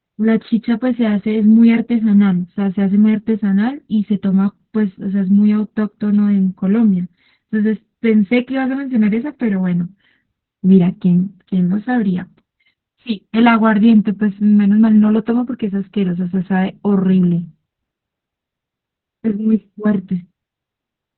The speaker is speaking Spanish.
La chicha pues se hace, es muy artesanal, o sea, se hace muy artesanal y se toma pues, o sea, es muy autóctono en Colombia. Entonces pensé que ibas a mencionar esa, pero bueno, mira, ¿quién, quién lo sabría? Sí, el aguardiente, pues menos mal no lo tomo porque es asqueroso, o sea, sabe horrible. Es muy fuerte.